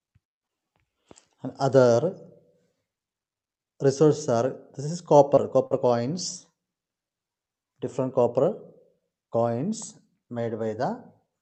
and other resources are this is copper copper coins different copper coins made by the